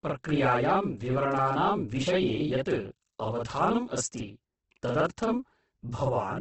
स्वच्छताप्रक्रियायां विवरणानां विषये यत् अवधानम् अस्ति, तदर्थं भवान्